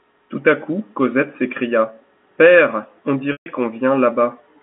Tout à coup, Cosette s’écria: Père, on dirait qu’on vient là-bas.